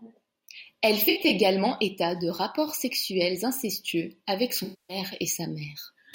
Elle fait également état de rapports sexuels incestueux avec son père et sa mère.